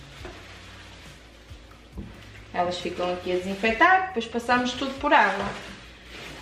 Elas ficam aqui a desinfetar, depois passamos tudo por água.